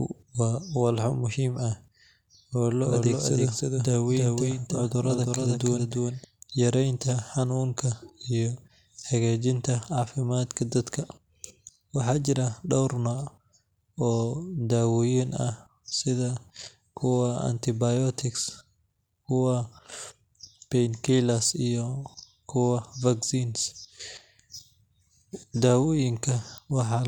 waa walxo muhiim ah oo loo adeegsado daaweynta cudurrada kala duwan, yareynta xanuunka, iyo hagaajinta caafimaadka dadka. Waxaa jira dhowr nooc oo dawooyin ah sida kuwa antibiotics, kuwa painkillers, iyo kuwa vaccines. Dawooyinka waxaa